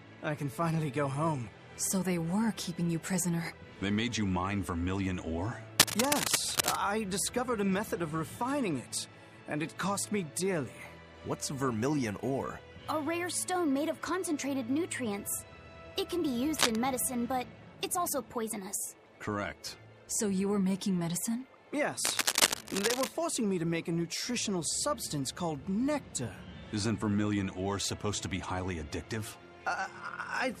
I can finally go home. So they were keeping you prisoner. They made you mine vermilion ore? Yes, I discovered a method of refining it, and it cost me dearly. What's vermilion ore? A rare stone made of concentrated nutrients. It can be used in medicine, but it's also poisonous. Correct. So you were making medicine? Yes. They were forcing me to make a nutritional substance called nectar. Isn't vermilion ore supposed to be highly addictive? Uh, I